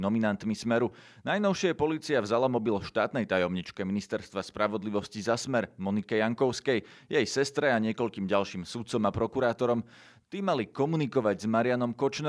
nominantmi Smeru. Najnovšie policia vzala mobil štátnej tajomničke ministerstva spravodlivosti za Smer Monike Jankovskej, jej sestre a niekoľkým ďalším sudcom a prokurátorom. Tí mali komunikovať s Marianom